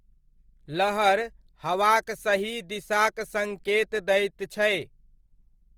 लहर हवाक सही दिशाक सङ्केत दैत छै।